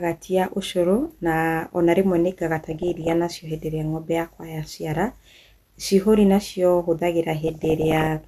ndĩragagatia ũcũrũ na ona rĩmwe nĩngagatagia iria nacio hĩndĩ ĩrĩa ng'ombe yakwa yaciara cihũri nacio hũthagĩra hĩndĩ ĩrĩa